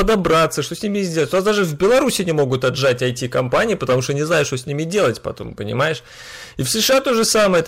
подобраться, что с ними сделать. У нас даже в Беларуси не могут отжать IT-компании, потому что не знают, что с ними делать потом, понимаешь? И в США то же самое,